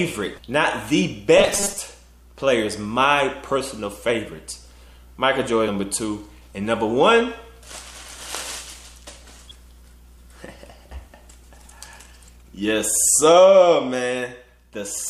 not the best players, my personal favorites. Michael Jordan number two. And number one, yes, sir, man. The